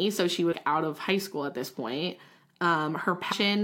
so she was like out of high school at this point. Um, her passion